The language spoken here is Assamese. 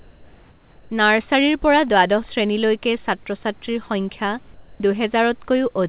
নাৰ্ছাৰীৰ পৰা দ্বাদশ শ্ৰেণীলৈকে ছাত্ৰ ছাত্ৰীৰ সংখ্যা দুহেজাৰতকৈও